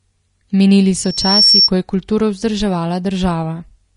Minili so časi, ko je kulturo vzdrževala država.